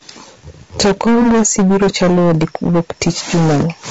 To, kor lwasi biro chalo nade wuok tich jumani